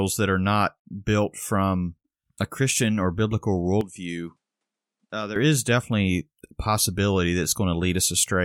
that are not built from a Christian or biblical worldview, uh, there is definitely possibility that's going to lead us astray